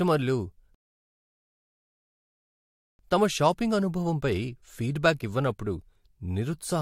కస్టమర్లు తమ షాపింగ్ అనుభవంపై ఫీడ్బ్యాక్ ఇవ్వనప్పుడు నిరుత్సాహంగా